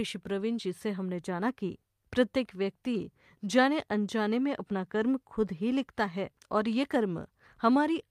ऋषि प्रवीण जी से हमने जाना कि प्रत्येक व्यक्ति जाने अनजाने में अपना कर्म खुद ही लिखता है और ये कर्म हमारी